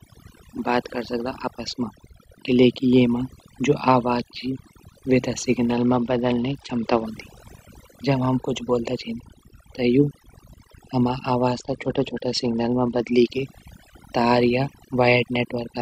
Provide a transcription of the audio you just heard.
लोग बात कैरी सकदा आपस मा। जू आवाज वे थै सिग्नल मा बदलना क्षमता हूंदी। जब हम कुछ बुलदा छिन। त यू हमरी आवाज तै छुटा छुटा सिग्नल मा तार या नेटवर्क सिग्नल मा बदलकी वायर नेटवर्क